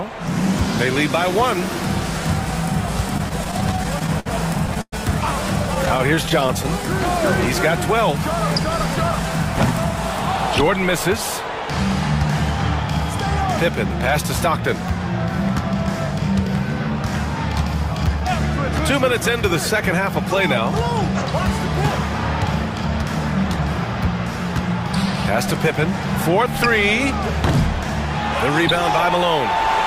They lead by one. Now here's Johnson. He's got 12. Jordan misses. Pippen, pass to Stockton. Two minutes into the second half of play now. Pass to Pippen. 4-3. The rebound by Malone.